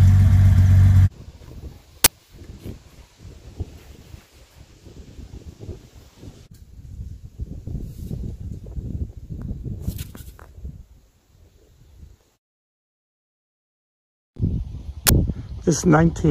This